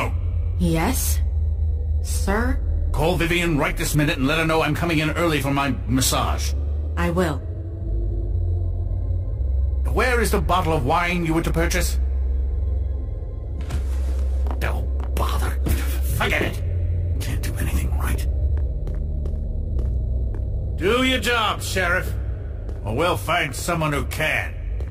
Yes? Sir? Call Vivian right this minute and let her know I'm coming in early for my massage. I will. Where is the bottle of wine you were to purchase? Don't bother. Forget it. Do your job, Sheriff. Or we'll find someone who can.